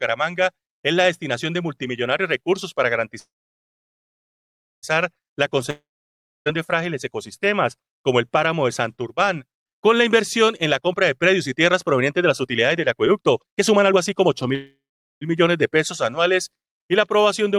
Bucaramanga es la destinación de multimillonarios recursos para garantizar la conservación de frágiles ecosistemas, como el páramo de Santurbán, con la inversión en la compra de predios y tierras provenientes de las utilidades del acueducto, que suman algo así como 8 mil millones de pesos anuales, y la aprobación de